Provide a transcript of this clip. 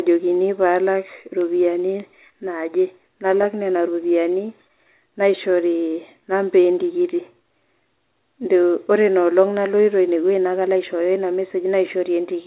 najokini ropiyani naaje nalak nona ropiyani naishori namba entikiti ore inoolong naloito ineweuji nalo aishooyo iyo mesej naishori entikiti